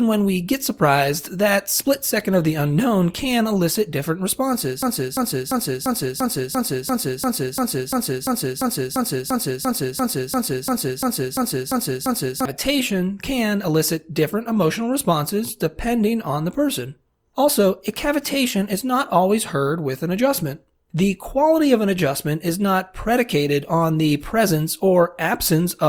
when we get surprised, that split second of the unknown can elicit different responses. cavitation can elicit different emotional responses depending on the person. Also, a cavitation is not always heard with an adjustment. The quality of an adjustment is not predicated on the presence or absence of